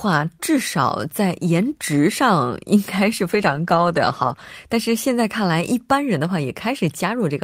话，至少在颜值上应该是非常高的哈。但是现在看来，一般人的话也开始加入这个